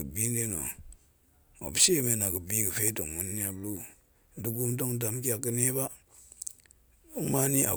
nna̱ muop shie men a biga̱bi ga̱fe tong ma̱niap lu, nda̱gurum tong dam tyak ga̱nie ba, ama ni a